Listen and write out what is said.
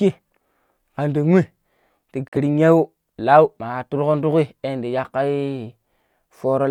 kandan wei pikirinyawo lau maatu lu kon to kui yanda shakkai foro